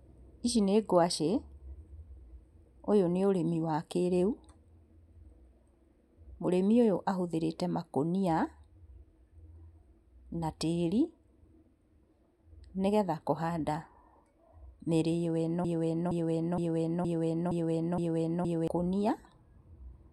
ici nĩ ngwacĩ, ũyũ nĩ ũrĩmi wa kĩrĩu, mũrĩmi ũyũ ahũthĩrĩte makũnia, na tĩri, nĩgetha kũhanda mĩrĩo ĩno. makũnia,